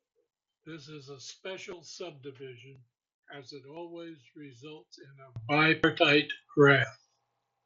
This is a special subdivision, as it always results in a bipartite graph.